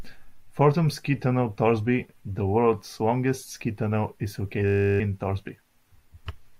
Fortum Ski Tunnel Torsby, the world's longest ski tunnel, is located in Torsby.